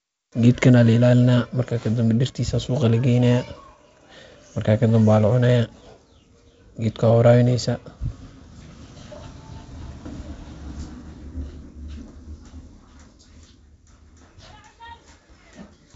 Geedkaan ala ilalinaa, marka kadaambe dirtisa ayaa suqa lageynaayaa, markaa kadanbee waa lacunayaa, geedka waa warawineysaa.